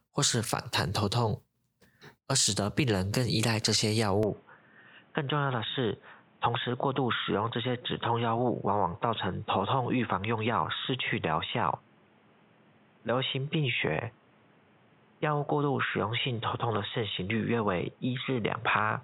或是反弹头痛，而使得病人更依赖这些药物。更重要的是，同时过度使用这些止痛药物，往往造成头痛预防用药失去疗效。流行病学药物过度使用性头痛的盛行率约为一至两趴，